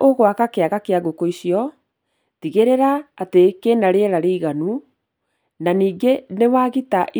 ũgwaka kĩaga kĩa ngũkũ icio, tigĩrĩra kĩ na rĩera rĩiganu, na ningĩ nĩ wagita